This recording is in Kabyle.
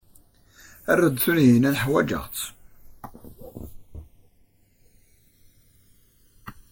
Err-d Tunhinan, ḥwajeɣ-tt.